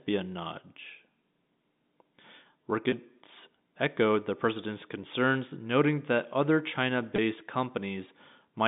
espionage. Ricketts echoed the president's concerns, noting that other China based companies